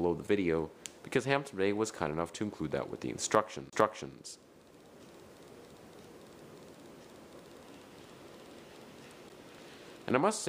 below the video because Hampton Bay was kind enough to include that with the instructions. And I must